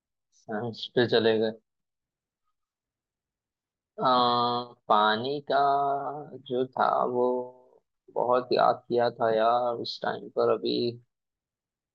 science पे चले गए आ, पानी का जो था वो बहुत याद किया था यार उस टाइम पर अभी